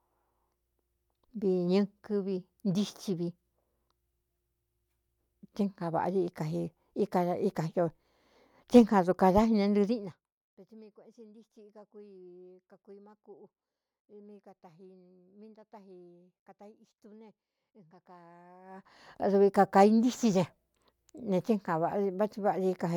vi ñɨɨ kɨvi ntítsi vi tɨnga vꞌa i aíaíkao tsɨ ga dukadá ji ña ntɨɨ díꞌna vetsi mi kuēꞌen tsin ntítsi ika kuivi kakuimá kuꞌu m ata mí ntátai kataixitú ne dvi kakaintítsi ñe ne tsɨ ga vꞌavá tsi váꞌa